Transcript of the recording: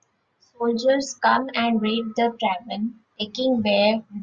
Soldiers come and raid the tavern, taking Bear with